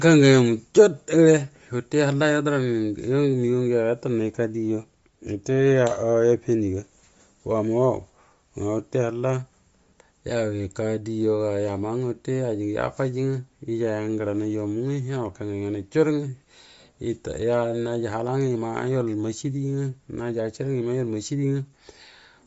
kkangan ama cuat gəre wate yatal nai yəka dəaw you, watə yefraji ngwə, yəjayya ngə-ra nay you ngwə yannal, ga yam kangan ama cuot gare wate halla, youdv ramm mməgəaw ngə you yai yatal nai yoka deaw you, wate yefenie ga wau ga wute halla yau yəka doaw you, ga yama gwa wute aji ngv yafəa ji ngwa, kammay gamay cuat ngwə yəta, naji hala ngwə yəma ngwə yual maciadie ngwə